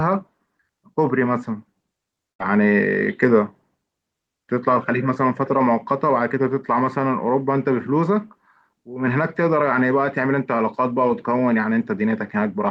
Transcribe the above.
كوبري مثلا يعني كده تطلع الخليج مثلا فترة مؤقتة وبعد كده تطلع مثلا أوروبا أنت بفلوسك ومن هناك تقدر يعني بقى تعمل أنت علاقات بقى وتكون يعني أنت دنيتك هناك براحتك